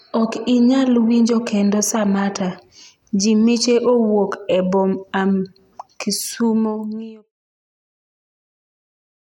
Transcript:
ok inyal winjo kendo Samatta: jii miche owuok e bom am Kisumo ng'iyo piem e kind tim mar aston